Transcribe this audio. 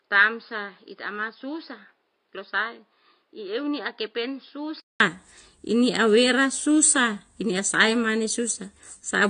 Taa'm sa ita ma susa lo sae i eu ni akepen susah ini awera susa ini asae mane susah sabun